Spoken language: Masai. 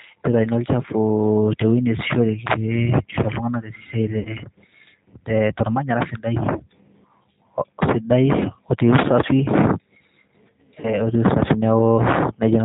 tewuei neasishoreki pee eisho iltunganak eas esiai tormanyara sidai otii usafi neaku nejia